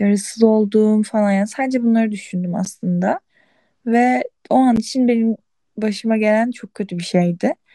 Başarısız oldum falan. Yani sadece bunları düşündüm aslında. Ve o an için benim başıma gelen çok kötü bir şeydi.